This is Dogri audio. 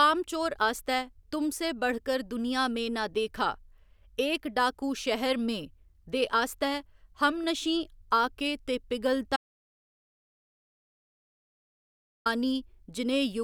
कामचोर आस्तै तुमसे बढ़कर दुनिया में ना देखा, एक डाकू शहर में दे आस्तै, हमनशीं आके ते पिघलता क्हानी जनेह्